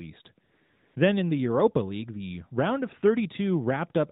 least. Then in the Europa League, the round of 32 wrapped up